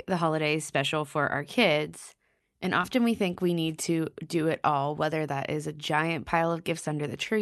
the holidays special for our kids. And often we think we need to do it all, whether that is a giant pile of gifts under the tree